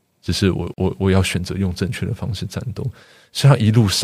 只是我我我要选择用正确的方式战斗。”所以，他一路上